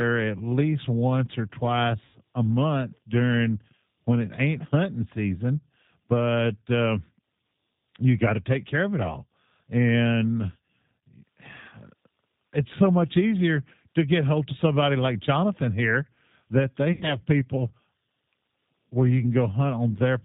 at least once or twice a month during when it ain't hunting season. But uh, you got to take care of it all, and it's so much easier to get hold to somebody like Jonathan here that they have people where you can go hunt on their